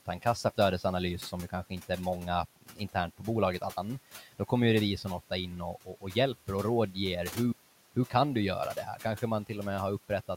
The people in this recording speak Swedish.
en kassaflödesanalys som ju kanske inte många internt på bolaget alltid kan. Då kommer ju revisorn ofta in och, och, och hjälper och rådger hur, hur kan du göra det här? Kanske man till och med har upprättat